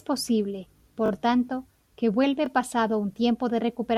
posible, por tanto, que vuelve pasado un tiempo de